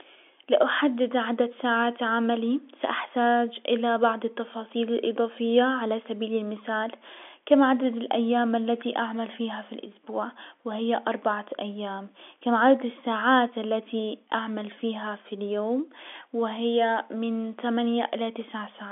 لاحدد عدد ساعات عملي ساحتاج الى بعض التفاصيل الاضافية على سبيل المسال كم عدد الايام التي اعمل فيها في الاسبوع، وهي اربعة ايام، كم عدد الساعات التي اعمل فيها في اليوم، وهي من تمانية الى تسع